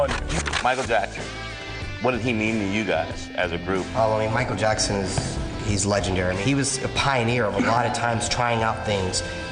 on you. Michael Jackson. What did he mean to you guys as a group? Oh, I mean, Michael Jackson is he's legendary. I mean, he was a pioneer of a lot of times trying out things